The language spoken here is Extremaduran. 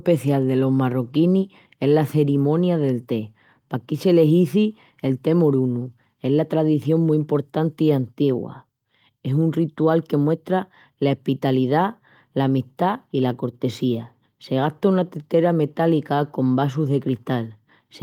especial delos marroquinis es la cerimonia del té. Paquí se l'izi el té morunu, es una tradición mu emportanti i antigua. Es un ritual que muestra la espitalidá, l'amistá i la cortesía. Se gasta una tetera metálica con vasus de cristal, se